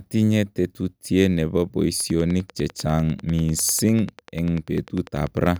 atinye tetutye nebo boisionik chechang' msising'eng' betutab ra